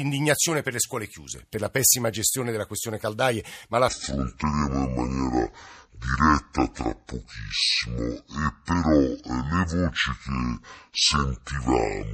indignazione per le scuole chiuse, per la pessima gestione della questione caldaie, ma la affronteremo in maniera diretta tra pochissimo. E però eh, le voci che sentivamo